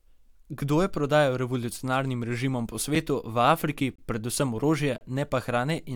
Kdo je prodajal revolucionarnim režimom po svetu, v Afriki, predvsem orožje, ne pa hrane